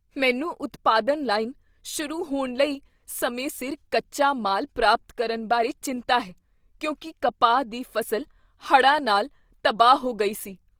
ਮੈਨੂੰ ਉਤਪਾਦਨ ਲਾਈਨ ਸ਼ੁਰੂ ਹੋਣ ਲਈ ਸਮੇਂ ਸਿਰ ਕੱਚਾ ਮਾਲ ਪ੍ਰਾਪਤ ਕਰਨ ਬਾਰੇ ਚਿੰਤਾ ਹੈ, ਕਿਉਂਕਿ ਕਪਾਹ ਦੀ ਫ਼ਸਲ ਹੜ੍ਹਾਂ ਨਾਲ ਤਬਾਹ ਹੋ ਗਈ ਸੀ।